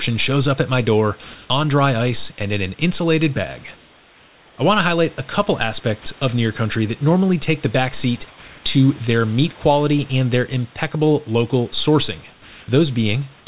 shows up at my door on dry ice and in an insulated bag. I want to highlight a couple aspects of Near Country that normally take the backseat to their meat quality and their impeccable local sourcing, those being